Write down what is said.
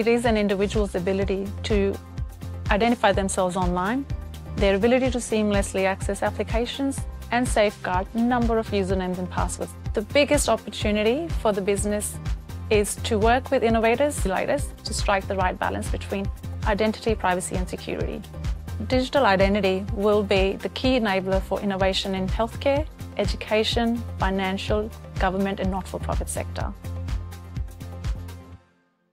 is an individual's ability to identify themselves online, their ability to seamlessly access applications, and safeguard number of usernames and passwords. The biggest opportunity for the business is to work with innovators, regulators to strike the right balance between identity, privacy and security. Digital identity will be the key enabler for innovation in healthcare, education, financial, government and not-for-profit sector.